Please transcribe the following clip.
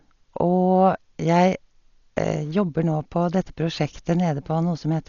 Og jeg jobber nå på dette prosjektet nede på noe som